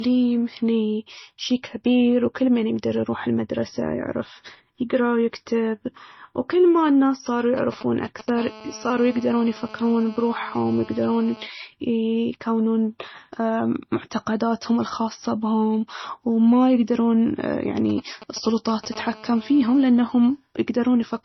التعليم هني شي كبير وكل مين يقدر يروح المدرسة يعرف يقرا ويكتب. وكل ما الناس صاروا يعرفون أكثر صراوا يقدرون يفكرون بروحهم ويقدرون يكونون معتقداتهم الخاصة بهم. وما يقدرون يعني السلطات تتحكم فيهم لأن هم يقدرون يفكرون